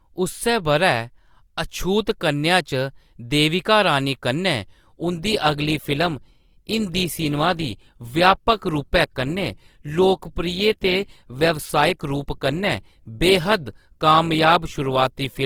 उस्सै बʼरै अछूत कन्या च देविका रानी कन्नै उंʼदी अगली फिल्म हिंदी सिनेमा दी व्यापक रूपै कन्नै लोकप्रिय ते व्यावसायिक रूप कन्नै बेहद्द कामयाब शुरुआती